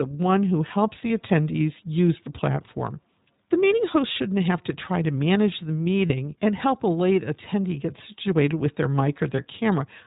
one who helps the attendees use the platform. The meeting host shouldn't have to try to manage the meeting and help a late attendee get situated with their mic or their camera.